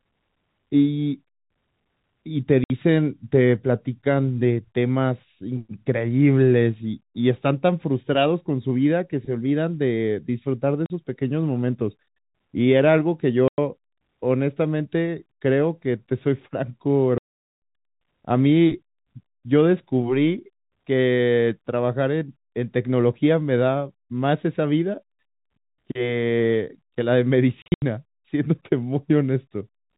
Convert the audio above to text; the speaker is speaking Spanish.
Y, y te dicen, te platican de temas increíbles y, y están tan frustrados con su vida que se olvidan de disfrutar de esos pequeños momentos. Y era algo que yo, honestamente, creo que te soy franco, A mí, yo descubrí que trabajar en, en tecnología me da más esa vida que, que la de medicina, siéndote muy honesto.